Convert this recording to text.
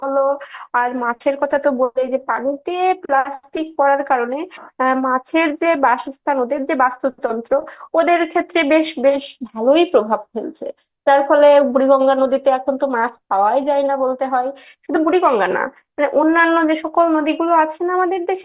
বলো আর মাছের কথা তো বলে যে পানিতে প্লাস্টিক পড়ার কারণে আহ, মাছের যে বাসস্থান ওদের যে বাস্তুতন্ত্র ওদের ক্ষেত্রে বেশ বেশ ভালোই প্রভাব ফেলছে যার ফলে বুড়িগঙ্গা নদীতে এখন তো মাছ পাওয়াই যায় না বলতে হয় শুধু বুড়িগঙ্গা না মানে অন্যান্য যে সকল নদীগুলো আছে না আমাদের দেশে